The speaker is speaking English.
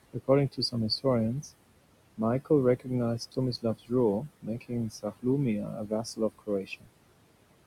According to some historians, Michael recognized Tomislav's rule, making Zachlumia a vassal of Croatia.